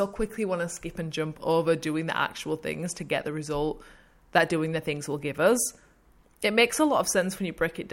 quickly want to skip and jump over doing the actual things to get the result that doing the things will give us. It makes a lot of sense when you break it